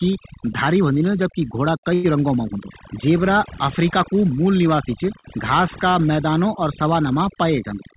की धारी होंदिन जबकि घोड़ा कई रंगों मा होंदु। जैब्रा अफ्रीका कू मूल निवासी च। घास का मैदानों और सवानों मा पाए जांदू।